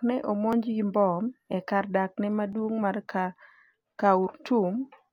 ne omonj gi bom e kar dak maduong mar Khaurtum